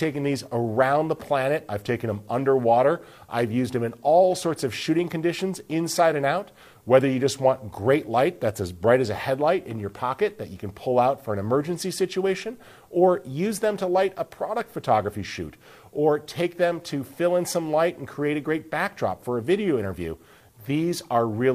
taken these around the planet. I've taken them underwater. I've used them in all sorts of shooting conditions, inside and out. Whether you just want great light that's as bright as a headlight in your pocket that you can pull out for an emergency situation, or use them to light a product photography shoot, or take them to fill in some light and create a great backdrop for a video interview, these are really